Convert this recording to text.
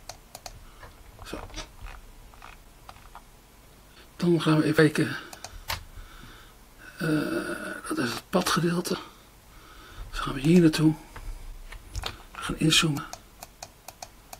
Zo. Dan gaan we even kijken. Eh, dat is het padgedeelte. Dus gaan we hier naartoe. We gaan inzoomen.